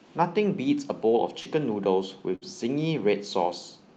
nothing beats A bowl of Chicken Noodles with Zingy Red Sauce